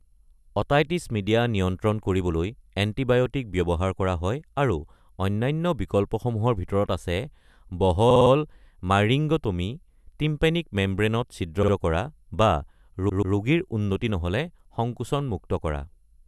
Otitis media নিয়ন্ত্ৰণ কৰিবলৈ antibiotic ব্যৱহাৰ কৰা হয় আৰু অন্যান্য বিকল্পসমূহৰ ভিতৰত আছে বহল মাইৰিঙ্গ'টমী (টিম্পানিক মেমব্ৰেনত ছিদ্ৰ কৰা) বা ৰোগীৰ উন্নতি নহ'লে সংকোচন মুক্ত কৰা।